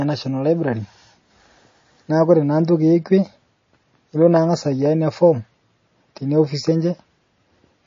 National] library naa Kore naa ntoki ekwee ilo naa ngaz aiyaa inia form teinia ofice enchee,